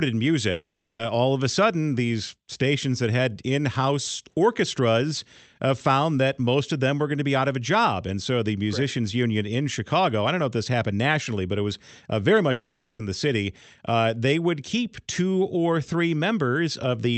music, uh, all of a sudden, these stations that had in house orchestras uh, found that most of them were going to be out of a job. And so the Musicians right. Union in Chicago, I don't know if this happened nationally, but it was very much in the city, they would keep two or three members of the